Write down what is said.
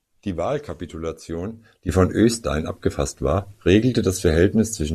Die Wahlkapitulation, die von Øystein abgefasst war, regelte das Verhältnis zwischen